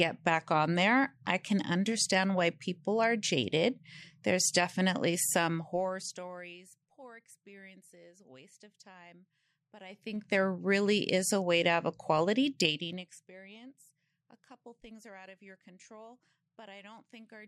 get back on there i can understand why people are jaded there's definitely some horror stories poor experiences waste of time but i think there really is a way to have a quality dating experience a couple things are out of your control, but I don't think our